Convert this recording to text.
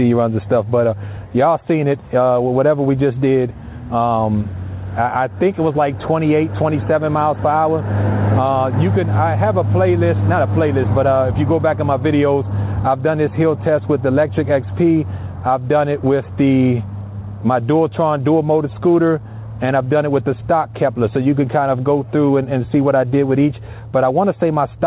runs and stuff, but uh, y'all seen it, uh, whatever we just did. Um, I think it was like 28, 27 miles per hour. Uh, you can, I have a playlist, not a playlist, but uh, if you go back in my videos, I've done this hill test with the Lectric XP. I've done it with the, my Dualtron dual motor scooter and I've done it with the stock Kepler. So you can kind of go through and, and see what I did with each. But I want to say my stock